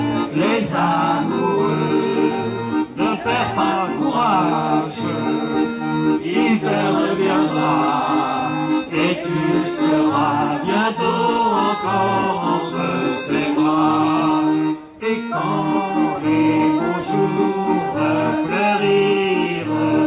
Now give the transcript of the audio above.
entre ses bras. Et quand les beaux jours fleurirent,